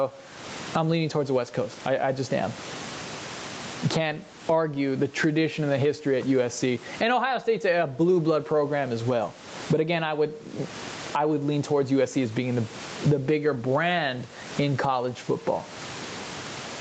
I'm leaning towards the West Coast. I, I just am. Can't argue the tradition and the history at USC, and Ohio State's a blue blood program as well. But again, I would I would lean towards USC as being the the bigger brand in college football.